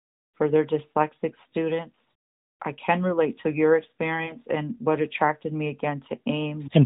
for their dyslexic students. I can relate to your experience and what attracted me again to AIM. And